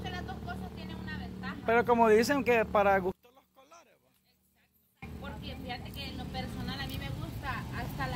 Pero como dicen que para gusto los colores, va. Pues. Exacto, porque fíjate que en lo personal a mí me gusta hasta la